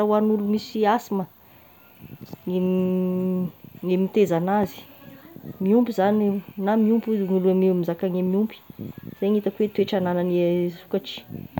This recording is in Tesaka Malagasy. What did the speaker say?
ho an'olo misy asthme ny gne miteza anazy, miompy zany na miompy hozy gny olo e mizaka ny miompy zay ny hitako hoe toetra ananan'ny sokatra.